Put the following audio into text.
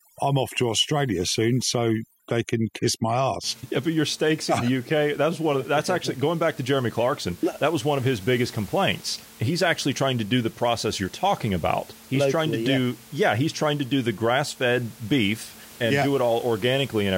I'm off to Australia soon, so they can kiss my ass. Yeah, but your stakes in the UK, that was one of, that's actually going back to Jeremy Clarkson, that was one of his biggest complaints. He's actually trying to do the process you're talking about. He's Locally, trying to do yeah. yeah. he's trying to do the grass-fed beef and yeah. do it all organically and